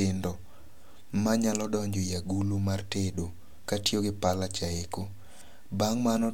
tindo manyalo donjo e yi agulu mar tedo ka atiyo gi pala cha eko. Bang' mano